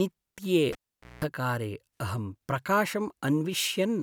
नित्ये अन्धकारे अहं प्रकाशम् अन्विष्यन्